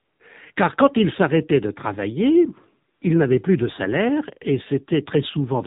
Car quand ils s'arrêtaient de travailler, ils n'avaient plus de salaire et c'était très souvent